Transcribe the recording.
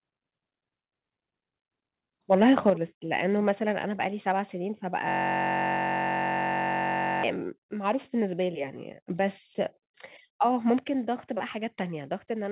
والله خالص لانه مثلا انا بقالي سبع سنين فبقى بقى م- معروف بالنسبه لي يعني بس اه ممكن ضغط بقى حاجات تانية ضغط ان انا